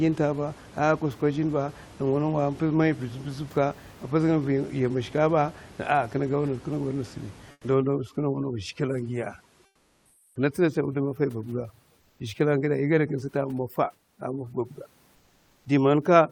ba, ahh kosuk ajin bay. mèbèla man ahh kat ma asum ngidè ka pizhè ba, yama shkè aɓay, dimanka